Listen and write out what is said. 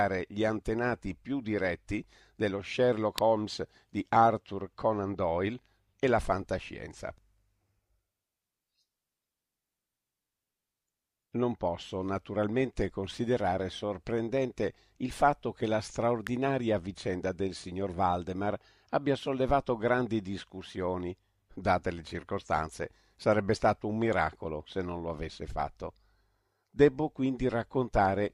gli antenati più diretti dello Sherlock Holmes di Arthur Conan Doyle e la fantascienza. non posso naturalmente considerare sorprendente il fatto che la straordinaria vicenda del signor Valdemar abbia sollevato grandi discussioni. Date le circostanze, sarebbe stato un miracolo se non lo avesse fatto. Debbo quindi raccontare